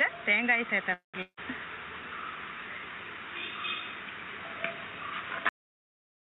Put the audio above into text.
தேங்காயை சேர்த்துடலாம்